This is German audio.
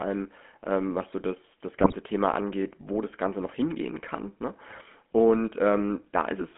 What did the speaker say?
allem ähm, was so das, das ganze Thema angeht, wo das Ganze noch hingehen kann. Ne? Und ähm, da ist es